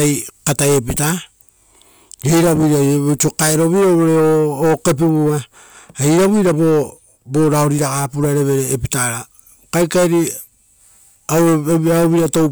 epitaa, iravu ira oiso kaero virovere okepivu va. Ari iravu ira vo rao rivu round akokoo para revere epitara. Oara vurutu kaenkaen ora